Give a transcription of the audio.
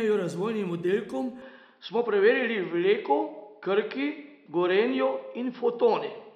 razvojnim oddelkom, smo preverili v Leku, Krki, Gorenju in Fotoni.